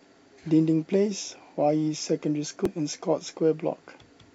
Dinding Place Hua Yi Secondary School and Scotts Square Block